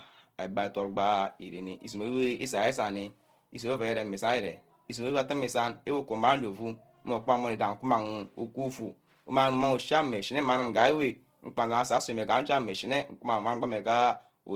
ama asot gbe îrene usune nne ísení usune oven wor ídemme ísení atte je usan uku uma who pu umang owí danni ufi umang meh ushíamî̂n gawe nge asa-sor ugu wan bag